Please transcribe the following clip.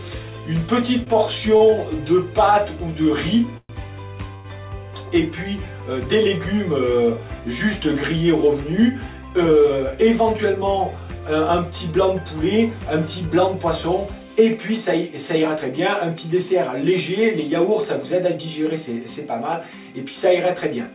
une petite portion de pâte ou de riz, et puis euh, des légumes juste grillés revenus, éventuellement un petit blanc de poulet, un petit blanc de poisson, et puis ça, ça, ira très bien, un petit dessert léger, les yaourts ça vous aide à digérer, c'est pas mal, et puis ça irait très bien.